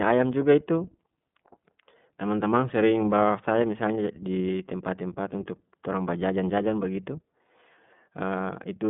ayam juga itu tamang-tamang sering bawa saya misalnya di tempat-tempat untuk torang bajajan-jajan bagitu itu